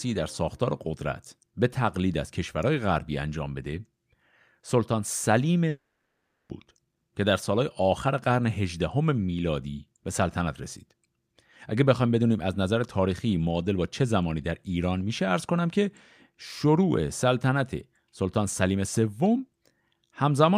در ساختار قدرت به تقلید از کشورهای غربی انجام بده سلطان سلیم بود که در سالهای آخر قرن هجدهم میلادی به سلطنت رسید اگه بخوایم بدونیم از نظر تاریخی معادل با چه زمانی در ایران میشه ارز کنم که شروع سلطنت سلطان سلیم سوم همزمان